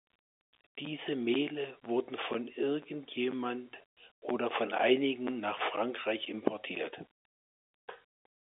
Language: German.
Diese Mehle wurden von irgend jemand oder von einigen nach Frankreich importiert!